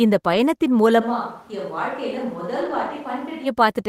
இந்தப் பயணத்தின் மூலமா என் வாழ்க்கைல மொதல் வாட்டி பனிக்கட்டியைப் பார்த்துட்டேன்.